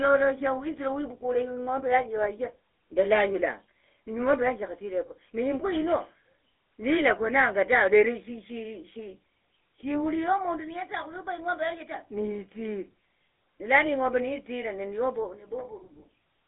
hunyololoshe witsire huvukule ing'ombe yanje vaye ndalayula neing'ombe yanje ikhatsire heko ne imbwa yino lilakonanga tawe lero shihulire omundu neyetsa okhupa ing'ombe yanje neiitsire lano ing'ombe niyo